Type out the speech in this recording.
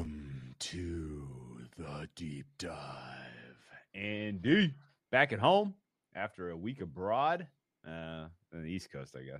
to the deep dive. Andy back at home after a week abroad, uh, on the East Coast, I guess.